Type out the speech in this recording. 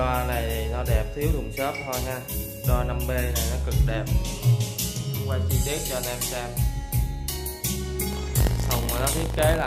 loa này nó đẹp thiếu thùng xốp thôi ha đôi 5B này nó cực đẹp quay chi tiết cho anh em xem thùng mà nó thiết kế làm